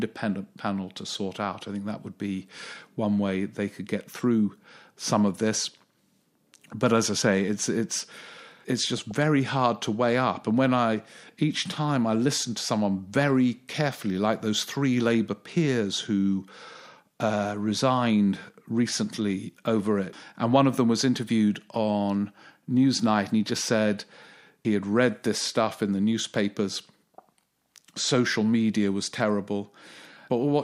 independent panel to sort out. I think that would be one way they could get through some of this. But as I say, it's it's it's just very hard to weigh up. And when I, each time I listen to someone very carefully, like those three Labour peers who uh, resigned recently over it, and one of them was interviewed on Newsnight, and he just said he had read this stuff in the newspapers, social media was terrible. But what